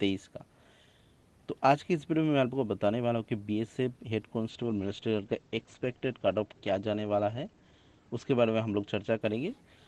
तेईस का तो आज की इस वीडियो में मैं आपको बताने वाला हूँ कि B S F head constable minister का एक्सपेक्टेड कट ऑफ क्या जाने वाला है उसके बारे में हम लोग चर्चा करेंगे